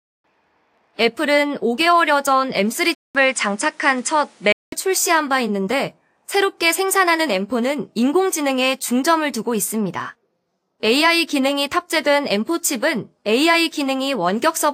애플은 5개월여 전 M3 칩을 장착한 첫 맥을 출시한 바 있는데 새롭게 생산하는 M4는 인공지능에 중점을 두고 있습니다. AI 기능이 탑재된 M4 칩은 AI 기능이 원격